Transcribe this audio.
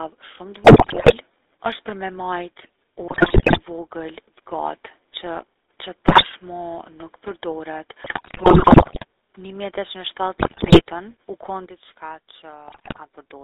shumë t’vogel osht për me majt orën e vogël t’gatë që tash mo nuk përdoret. Po 1873 u kon diçka që e kanë përdorë